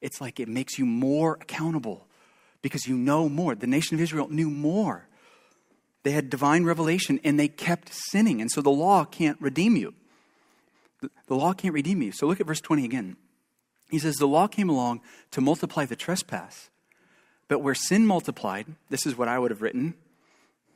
It's like it makes you more accountable because you know more. The nation of Israel knew more they had divine revelation and they kept sinning. And so the law can't redeem you. The law can't redeem you. So look at verse 20 again. He says, The law came along to multiply the trespass. But where sin multiplied, this is what I would have written